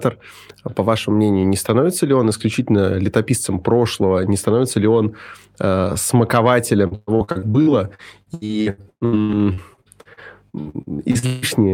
по вашему мнению, не становится ли он исключительно летописцем прошлого, не становится ли он э, смакователем того, как было, и э, излишне